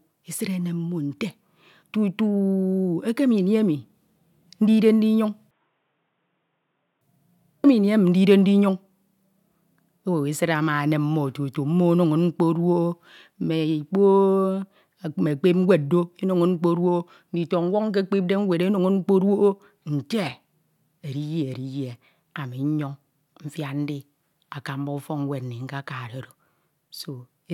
esid enem mmo nte tutu ekem imiemi ndide ndinyọñ, ini emi ndide nkang o esid ama enem mmo mmo eno inn mkpo duoho, mme ikpo mme ekpep nwed do eno inn nikpoduwho, nditu nkekpep nwed ano inn mkpo duoho lite ediyie ediyie nnyoñ mifiak ndi akamba ufọk nwed nkekade do. ke oro ami nte owu ndimeneme nnyin nsie ikpa enyoñ nte ah etu edi emi ọkọm Abasi ami ndin e meme ubọk ke enyoñ nte o Abasi oro eninde min uwem esiere mfin ma ndito mmi nnyin isiere ke ifin ma ke emem ka sie etu edi emi enek nnek ọkọm Abasi, ami nte owu edide ami ke Abasi ekebid nkam mme mkpo emi, esid enem min nte usuk usen mekeme nidiwọro ndi. ke nnyiñ usuñ inh emi nwọrọde ndi ndike mkpo itu ekunde ekwe mmodo ekwe mmodo abuba ana ke ekwe oro ami menere nnyin